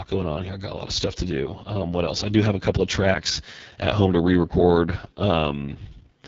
lot going on here. I got a lot of stuff to do. Um, what else? I do have a couple of tracks at home to re-record. Um,